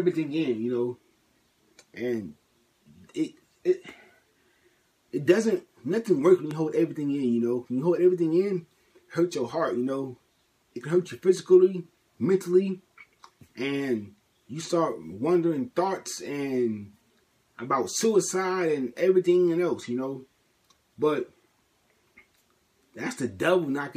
everything in, you know. And it, it, it doesn't, nothing works when you hold everything in, you know. When you hold everything in, hurt your heart, you know. It can hurt you physically, mentally, and you start wondering thoughts and about suicide and everything else, you know. But that's the devil knocking